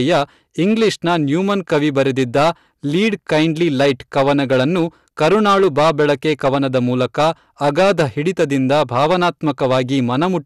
ಇಂಗ್ಲಿಷ್ನ Newman ಕವಿ ಬರೆದಿದ್ದ lead kindly light ಕವನಗಳನ್ನು ಕರುಣಾಳು ಬಾ ಬೆಳಕೆ ಕವನದ ಮೂಲಕ, ಅಗಾಧ ಹಿಡಿತದಿಂದ ಭಾವನಾತ್ಮಕವಾಗಿ